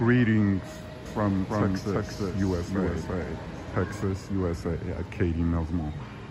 Greetings from Texas, USA. Texas, USA at Katie Millsmore.